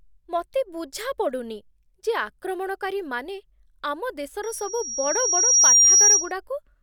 ମତେ ବୁଝାପଡ଼ୁନି ଯେ ଆକ୍ରମଣକାରୀମାନେ ଆମ ଦେଶର ସବୁ ବଡ଼ବଡ଼ ପାଠାଗାରଗୁଡ଼ାକୁ